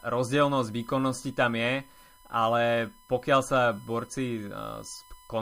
rozdielnosť výkonnosti tam je, ale pokiaľ sa borci z